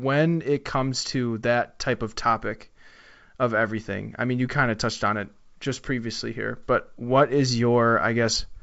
when it comes to that type of topic of everything, I mean, you kind of touched on it just previously here, but what is your, I guess,